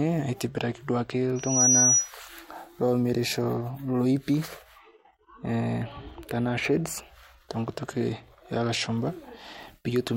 aitibiraki duake ltung'ana loomirisho loipi eh tanaa shades tekutuk eleshumpa, peye etum